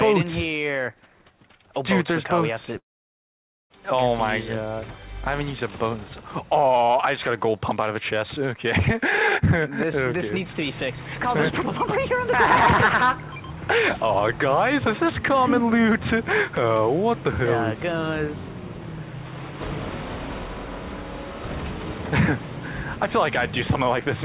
boats. in here. Oh, Dude, boats, there's boats. We have to, them. Oh my god. I haven't used a bonus. Oh, I just got a gold pump out of a chest. Okay. this okay. this needs to be fixed. Kyle, there's purple pump right here on the Oh, guys, is this common loot? Oh, what the hell? Yeah, guys. I feel like I'd do something like this